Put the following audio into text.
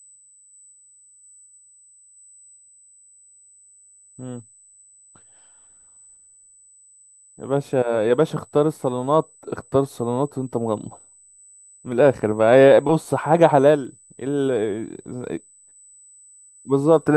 مم. يا باشا يا باشا اختار الصالونات اختار الصالونات وانت مغمض من الاخر بقى هي- بص حاجة حلال ال... بالظبط لان